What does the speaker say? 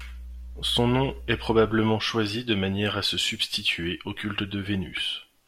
Son nom est probablement choisi de manière à se substituer au culte de Vénus.